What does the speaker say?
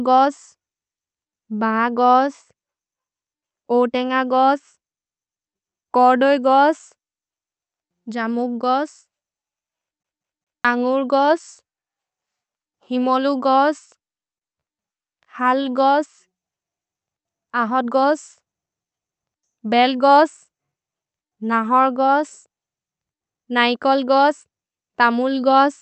गोस्, ब गोस्, ओतेन्ग गोस्, कोदोइ गोस्, जमुख् गोस्, अन्गुर् गोस्, हिमोलु गोस्, हल् गोस्, अहोद् गोस्, बेल् गोस्, नहोर् गोस्, नैकल् गोस्, तमुल् गोस्,